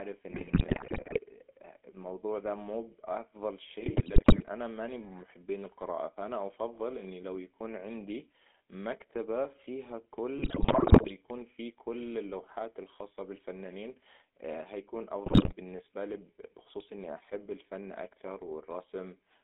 عارف إن الموضوع ذا موب أفضل شيء لكن أنا ماني بمحبين القراءة فأنا أفضل إني لو يكون عندي مكتبة فيها كل أو معرض يكون فيه كل اللوحات الخاصة بالفنانين هيكون أفضل بالنسبة لي بخصوص إني أحب الفن أكثر والرسم